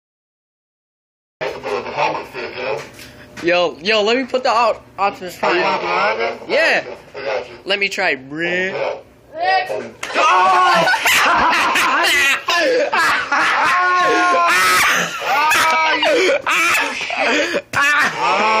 Yo, yo, let me put the out onto this fire. Yeah. Let me try. Rick. oh